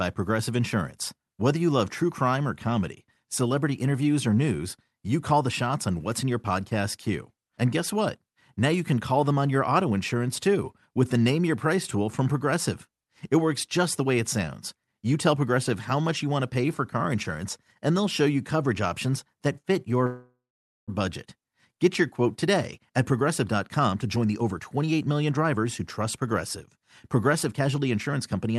by Progressive Insurance. Whether you love true crime or comedy, celebrity interviews or news, you call the shots on what's in your podcast queue. And guess what? Now you can call them on your auto insurance too with the Name Your Price tool from Progressive. It works just the way it sounds. You tell Progressive how much you want to pay for car insurance, and they'll show you coverage options that fit your budget. Get your quote today at progressive.com to join the over 28 million drivers who trust Progressive. Progressive Casualty Insurance Company